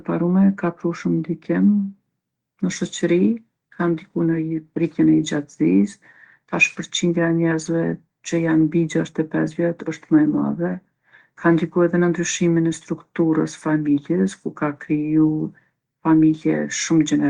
përparume ka pru shumë ndikim në shoqëri, ka ndiku në rritjen e jetgjatsisë. Tash përqindja e njerzve që janë mbi gjasht e pesë vjet është më e madhe. Ka ndiku edhe në ndryshimin e strukturës familjes, ku ka kriju familje shumë